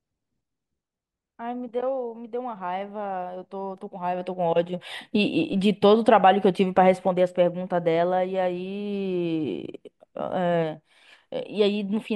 Ai, me deu, me deu uma raiva. Eu tô, tô com raiva, tô com ódio. E, e- e de todo o trabalho que eu tive pra responder as perguntas dela, e aí. é, e aí, no